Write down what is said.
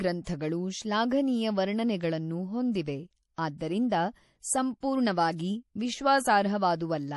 ಗ್ರಂಥಗಳು ಶ್ಲಾಘನೀಯ ವರ್ಣನೆಗಳನ್ನು ಹೊಂದಿವೆ, ಆದ್ದರಿಂದ, ಸಂಪೂರ್ಣವಾಗಿ ವಿಶ್ವಾಸಾರ್ಹವಾದುವಲ್ಲ.